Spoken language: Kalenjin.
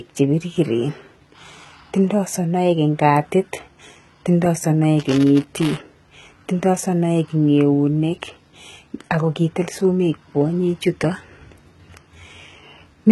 che biriren tindo sonoek en katit tindoi sonek en itick toindoi sonoek en eunek ak kitil sumek chutok